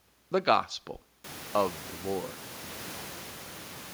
The Gospel of the Lord.